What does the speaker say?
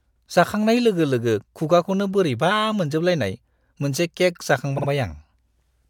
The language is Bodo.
जाखांनाय लोगो-लोगो खुगाखौनो बोरैबा मोनजोबलायनाय मोनसे केक जाखांबाय आं!